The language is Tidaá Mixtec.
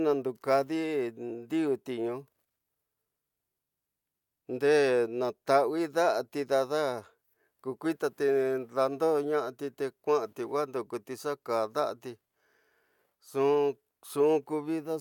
nandu ñadi ndiwu te ñu nde nataawi daati dada ku kui kiti nda ndo narati te kitat wanduku ti xa kaa daati nxu ku vida